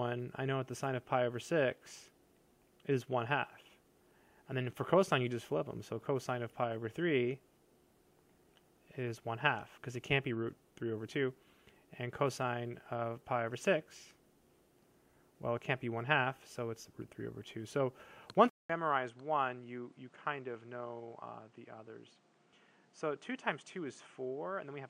one, I know that the sine of pi over 6 is 1 half. And then for cosine, you just flip them. So cosine of pi over 3 is 1 half, because it can't be root 3 over 2. And cosine of pi over 6, well, it can't be 1 half, so it's root 3 over 2. So once you memorize one, you, you kind of know uh, the others. So 2 times 2 is 4, and then we have